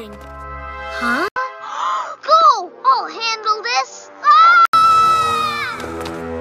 Huh? Go! I'll handle this! Ah!